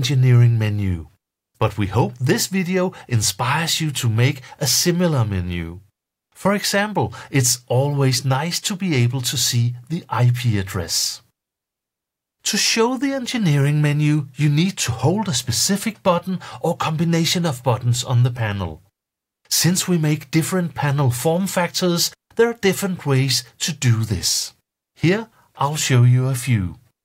engineering menu. But we hope this video inspires you to make a similar menu. For example, it's always nice to be able to see the IP address. To show the engineering menu, you need to hold a specific button or combination of buttons on the panel. Since we make different panel form factors, there are different ways to do this. Here I'll show you a few.